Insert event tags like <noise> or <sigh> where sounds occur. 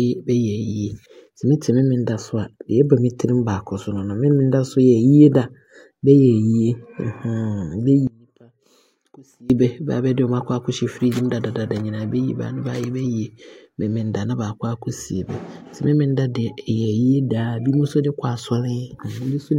bɛyɛ ayie. Nti sɛ mete memenda nso a, deɛ ɛba me tirim baako nso ne no. Memenda nso yɛ ayie da, bɛyɛ ayie <hesitation> bɛyin bɛ, bɛ a bɛde ɔmo akɔhyɛ fridge mu dadadada nyinaa bɛyi bɛ, na bɛ aayɛ bayie memenda na baakɔsie bɛ. Nti memenda deɛ ɛyɛ ayie da, bi mo nso de kɔ asɔre, bi mo nso